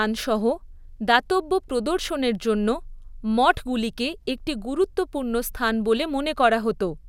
দান সহ দাতব্য প্রদর্শনের জন্য মঠগুলিকে একটি গুরুত্বপূর্ণ স্থান বলে মনে করা হত।